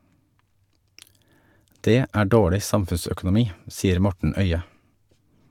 Det er dårlig samfunnsøkonomi, sier Morten Øye.